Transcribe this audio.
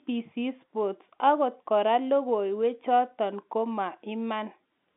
BBC Sports ogot kora logoiwek chatong koma iman